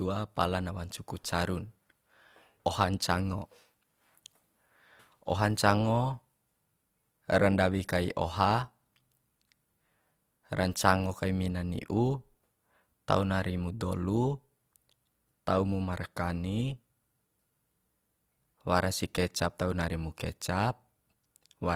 tua pala na wancu ku carun oha ncango oha ncango ra ndawi kai oha ra ncango kai mina ni'i tau nari mu dolu tau mu markani wara si kecap tau nari mu kecap wara